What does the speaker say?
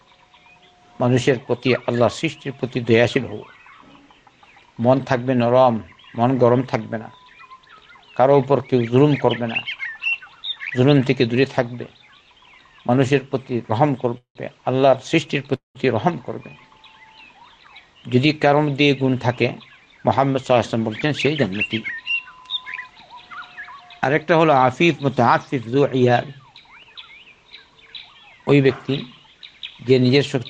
মানুষের প্রতি আল্লাহর সৃষ্টির প্রতি দয়াশীল হব মন থাকবে নরম মন গরম থাকবে না কারো উপর কেউ জুলুম করবে না জুলুম থেকে দূরে থাকবে মানুষের প্রতি রহম করবে আল্লাহর সৃষ্টির প্রতি রহম করবে যদি কারণ দিয়ে গুণ থাকে মোহাম্মদ সাহায্যাম বলছেন সেই জন্মটি আরেকটা হলো আফিফ মতো আফিফ জু ইয়ার ওই ব্যক্তি যে নিজের